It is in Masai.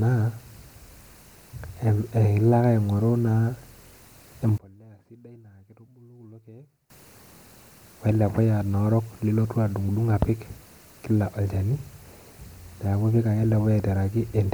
na eilo ake aingoru empolea na kitubulunye kulo kiek we mpolea sidai nilotu adungdung apik kila olchani neakubidung ake elepuya aiteraki